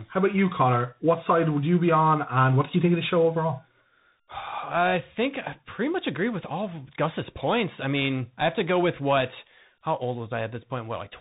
How about you, Connor? What side would you be on, and what do you think of the show overall? I think I pretty much agree with all Gus's points. I mean, I have to go with what. How old was I at this point? What, like